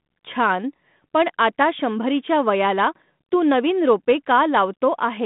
छान, पण आता शंभरीच्या वयाला तू नवीन रोपे का लावतो